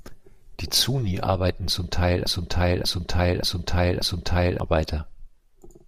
Die Zuñi arbeiten zum Teil Saisonarbeiter.